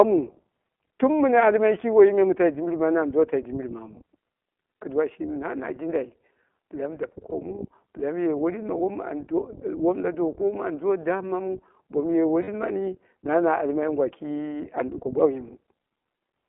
babamu tun mɨn almai ki woiyi mɨ tai dimbɨri mani an do tai dimbɨri maamu, kɨduwa shimi na na jindai mi dape koomu bɨla mɨye worin ma wom an do dammamu bomu ye worin mani na na alma angwa ki an yima gwang yimu